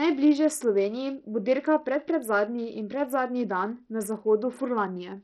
Najbližje Sloveniji bo dirka predpredzadnji in predzadnji dan na zahodu Furlanije.